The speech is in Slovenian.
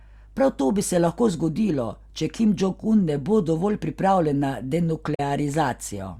Prav to bi se lahko zgodilo, če Kim Džong Un ne bo dovolj pripravljen na denuklearizacijo.